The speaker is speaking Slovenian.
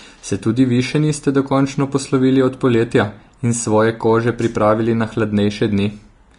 Se tudi vi še niste dokončno poslovili od poletja in svoje kože pripravili na hladnejše dni?